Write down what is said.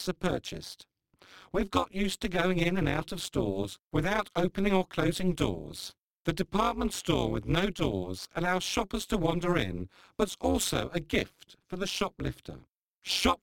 are purchased. We've got used to going in and out of stores without opening or closing doors. The department store with no doors allows shoppers to wander in, but's also a gift for the shoplifter. Shop